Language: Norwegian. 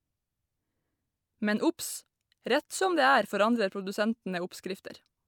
Men obs - rett som det er forandrer produsentene oppskrifter.